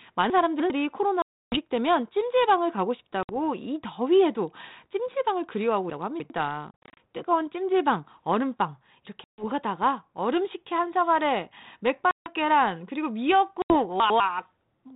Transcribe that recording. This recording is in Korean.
많은 사람들이 코로나가 종식되면 찜질방을 가고 싶다고 이 더위에도 찜질방을 그리워하고 있다고 합니다. 뜨거운 찜질방, 얼음빵 이렇게 오가다가 얼음 식혜 한 사발에 맥반석 계란 그리고 미역국 와 음,